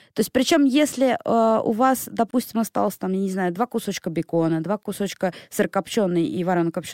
То есть, причем, если э, у вас, допустим, осталось там, я не знаю, два кусочка бекона, два кусочка сырокопченой и варено-копченой